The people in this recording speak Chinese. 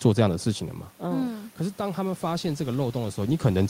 做这样的事情了嘛？嗯。可是当他们发现这个漏洞的时候，你可能